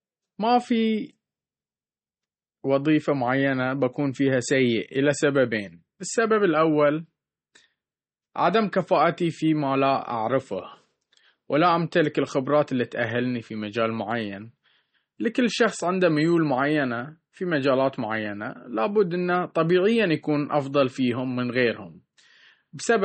ما في وظيفة معينة بكون فيها سيء الى سببين السبب الأول: عدم كفائتي في ما أعرفه ولا أمتلك الخبرات الي تأهلني في مجال معين, لكل شخص عنده ميول معينة في مجالات معينة لا بد انه طبيعيا يكون أفضل فيهم من غيرهم بسبب